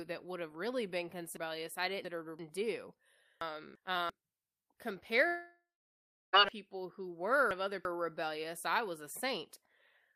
that would have really been considered rebellious i didn't do um comparatively lot of other people who were rebellious, I was a saint.